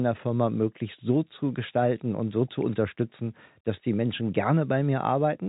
der Firma möglichst so zu gestalten und so zu unterstützen, dass die Menschen gerne bei mir arbeiten.